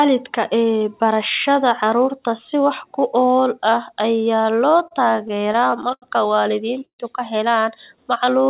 waalidka ee barashada carruurta si wax ku ool ah ayaa loo taageeraa marka waalidiintu ka helaan macluumaad